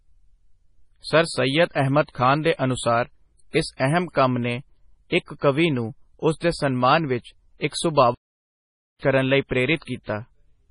Sir Syed Ahmad Khan ਦੇ ਅਨੁਸਾਰ, ਇਸ ਅਹਿਮ ਕੰਮ ਨੇ ਇੱਕ ਕਵੀ ਨੂੰ ਉਸ ਦੇ ਸਨਮਾਨ ਵਿੱਚ ਇੱਕ ਸੁਭਾਵਕ ਕਰਨ ਲਈ ਪ੍ਰੇਰਿਤ ਕੀਤਾ।